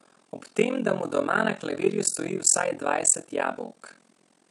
Ob tem, da mu doma na klavirju stoji vsaj dvajset jabolk.